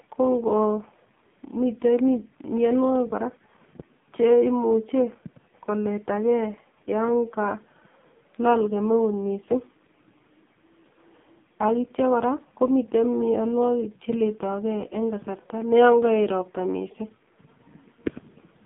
ko ngo miten mianwogik kora cheimuche koletage yon kalal kemeut misiing' ak ityo kora komiten mianwogik cheletage en kasarta neyon koet ropta misiing'.